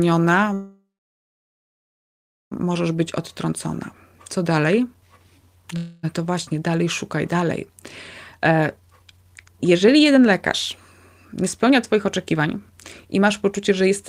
zraniona, możesz być odtrącona. Co dalej? No to właśnie dalej szukaj dalej. E, jeżeli jeden lekarz nie spełnia Twoich oczekiwań, i masz poczucie, że